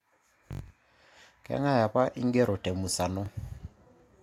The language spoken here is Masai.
Kang'ae apa ing'ero temusano?